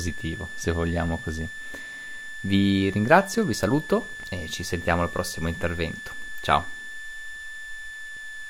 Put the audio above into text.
positivo, se vogliamo così. Vi ringrazio, vi saluto e ci sentiamo al prossimo intervento. Ciao!